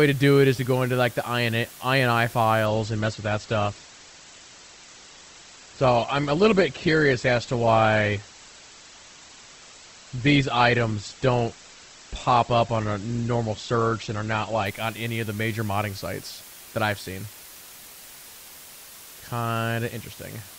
to do it is to go into like the INI, INI files and mess with that stuff. So I'm a little bit curious as to why these items don't pop up on a normal search and are not like on any of the major modding sites that I've seen. Kind of interesting.